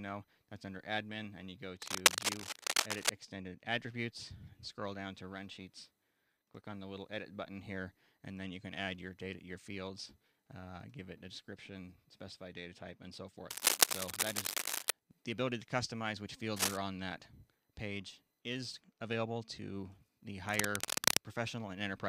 know, that's under admin, and you go to view, edit extended attributes, scroll down to run sheets, click on the little edit button here, and then you can add your data, your fields, uh, give it a description, specify data type, and so forth. So that is the ability to customize which fields are on that page is available to the higher professional and enterprise